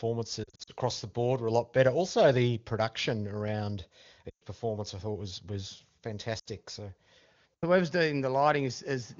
performances across the board were a lot better. Also, the production around performance I thought was was fantastic. So whoever's doing the lighting is, is